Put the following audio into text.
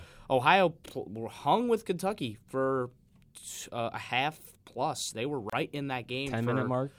Ohio pl- hung with Kentucky for uh, a half plus. They were right in that game. Ten minute mark,